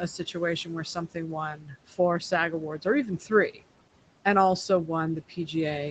a situation where something won four SAG awards or even three and also won the PGA